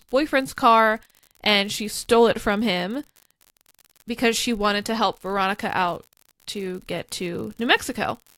boyfriend's car, and she stole it from him because she wanted to help Veronica out to get to New Mexico.